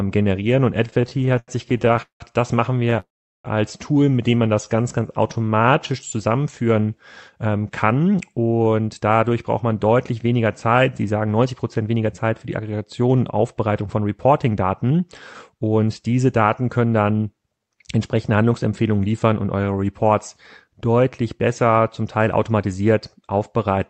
ähm, generieren. Und Adverty hat sich gedacht, das machen wir als Tool, mit dem man das ganz, ganz automatisch zusammenführen ähm, kann. Und dadurch braucht man deutlich weniger Zeit. Sie sagen 90 Prozent weniger Zeit für die Aggregation, Aufbereitung von Reporting-Daten. Und diese Daten können dann entsprechende Handlungsempfehlungen liefern und eure Reports deutlich besser, zum Teil automatisiert aufbereiten.